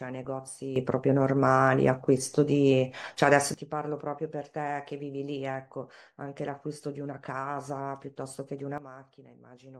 cioè negozi proprio normali, acquisto di... cioè adesso ti parlo proprio per te che vivi lì, ecco, anche l'acquisto di una casa piuttosto che di una macchina, immagino